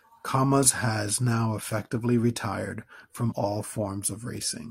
Comas has now effectively retired from all forms of racing.